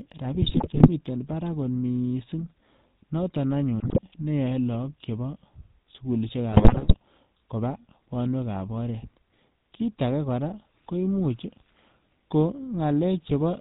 rapisiek chemiten barak kot mising. Noton anyun neyoe look chebo sugulisiekab barak koba banwekab oret. Kit age kora koimuch ko ngalek chebo